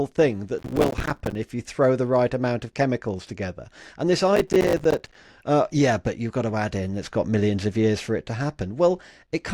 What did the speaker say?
thing that will happen if you throw the right amount of chemicals together. And this idea that uh, yeah, but you've got to add in it's got millions of years for it to happen. Well, it